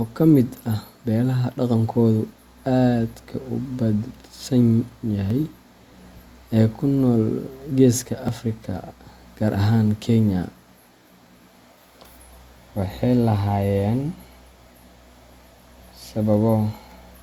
oo ka mid ah beelaha dhaqankoodu aadka u hodansan yahay ee ku nool Geeska Afrika, gaar ahaan Kenya , waxay lahaayeen sababo